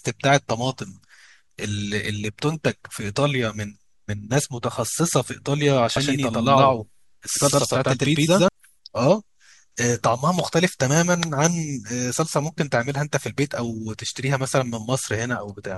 بتاع الطماطم اللي اللي بتنتج في ايطاليا من من ناس متخصصه في ايطاليا عشان يطلعوا الصلصه بتاعت البيتزا اه آه، طعمها مختلف تماما عن آه، صلصه ممكن تعملها انت في البيت او تشتريها مثلا من مصر هنا او بتاع